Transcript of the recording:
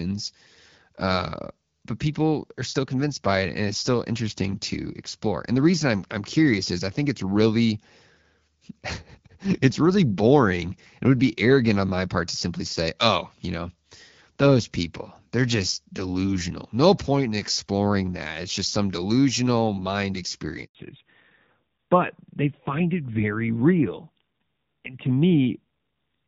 Uh, but people are still convinced by it, and it's still interesting to explore. And the reason I'm I'm curious is I think it's really it's really boring. It would be arrogant on my part to simply say, "Oh, you know, those people, they're just delusional. No point in exploring that. It's just some delusional mind experiences." But they find it very real. And to me,